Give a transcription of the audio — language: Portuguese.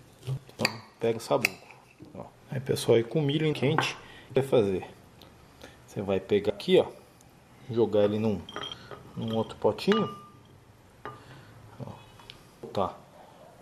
então, pega o sabugo. Ó. Aí pessoal, aí com milho ainda quente, o que, você vai fazer? Você vai pegar aqui, ó, jogar ele num num outro potinho. Ó, botar